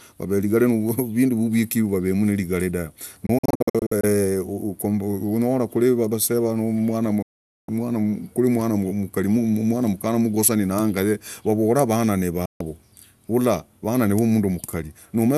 vave igare muvindu vyuvwiko yive vavemu igare daa monyora onyora kure avase yava umwana mukana nogosani nay vavora avana n vavo uhula vavora avana ni vumundu mukari. na umanye